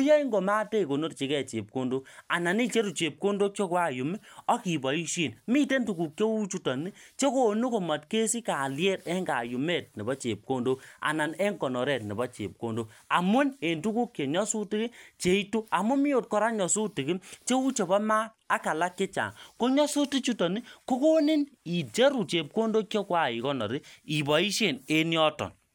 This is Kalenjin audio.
koyain komatainyorchige chepkondok. Anan icheru chepkondok chekoaiyum ak iboisien. Miten tuguk chechuton chekonu komatkesich kalyet en kayumet nebochepkondok anan en konoret nebo chepkondok amun en tuguk chenyasutik cheitu amun mi otkora nyasutik cheu chebo ma ak alak che chang. Ko nyasutichuton kokoninin icheru chepkondok che kogaigonor iboisien en yoton.